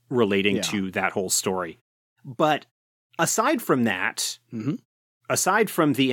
relating yeah. to that whole story. But aside from that, mm-hmm. aside from the